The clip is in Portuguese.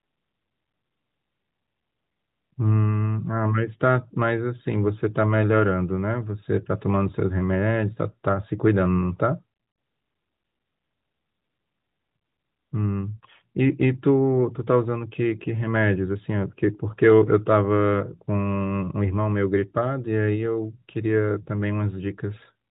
Hum, ah, mas tá, mas assim, você tá melhorando, né? Você tá tomando seus remédios, tá, tá se cuidando, não tá? Hum. E, e tu, tu tá usando que, que remédios, assim, ó, porque, porque eu, eu tava com um irmão meu gripado e aí eu queria também umas dicas.